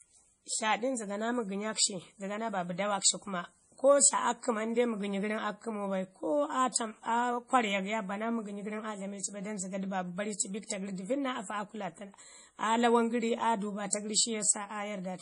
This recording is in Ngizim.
Tlaadun zəga naa məgənyak shi zəga naa babu dawak shi kuma, ko tla a kkəma in dai məgənyi gəri nən aa kkəmau ba, ko aa tam aa kwaryak ya bana məgənyi gənən aa dlame ci bai don gəga du babu bani ci bikta gəri dəviɗ naa afa aa kulata, aa lawan gəri aa duubata gəri shi yasa aa yamrda